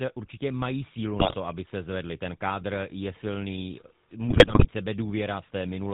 určitě mají sílu na to, aby se zvedli. Ten kádr je silný, může tam být důvěra z té minulé